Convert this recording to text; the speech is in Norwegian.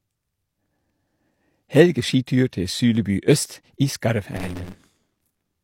Helgeskitur til Sulebu øst i Skarvheimen.